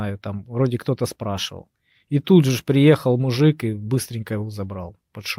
Там вроде кто-то спрашивал. И тут же приехал мужик и быстренько его забрал под